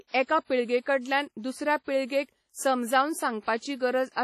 एका पिळगे कडल्यान दुसऱ्या पिळगेक समजावन सांगपाची गरज